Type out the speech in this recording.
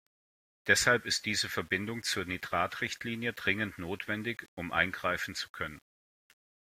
Deshalb ist diese Verbindung zur Nitratrichtlinie dringend notwendig, um eingreifen zu können.